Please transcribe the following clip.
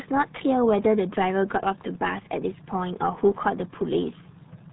not clear whether the driver got off the bus at this point or who called the Police